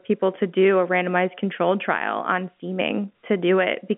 people to do a randomized controlled trial on steaming to do it